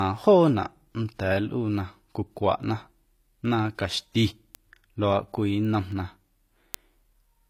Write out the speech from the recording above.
joonaꞌ nnda̱a̱ nlꞌuu na cwicwaꞌna naaⁿ caxti luaaꞌ cwii nnom na